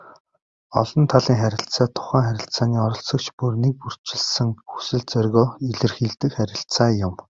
Олон талын харилцаа тухайн харилцааны оролцогч бүр нэгбүрчилсэн хүсэл зоригоо илэрхийлдэг харилцаа юм.